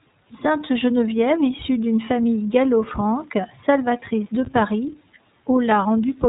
Sainte Geneviève issue d'une famille gallo-franque, salvatrice de Paris au l'a rendu